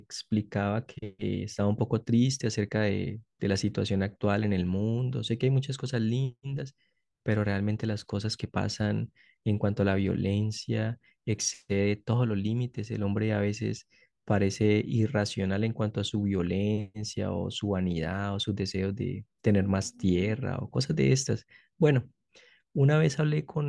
explicaba que estaba un poco triste acerca de, de la situación actual en el mundo. Sé que hay muchas cosas lindas, pero realmente las cosas que pasan en cuanto a la violencia excede todos los límites. El hombre a veces parece irracional en cuanto a su violencia o su vanidad o sus deseos de tener más tierra o cosas de estas. Bueno, una vez hablé con